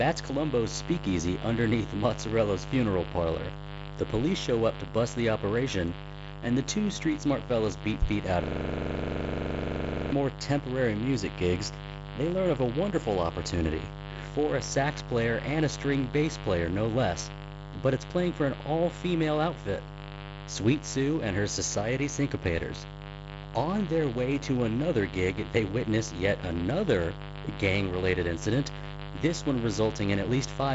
Colombo's speakeasy underneath Mozzarella's funeral parlor. The police show up to bust the operation, and the two street smart fellas beat feet out more temporary music gigs, they learn of a wonderful opportunity for a sax player and a string bass player, no less, but it's playing for an all female outfit Sweet Sue and her Society Syncopators. On their way to another gig, they witness yet another gang related incident, this one resulting in at least five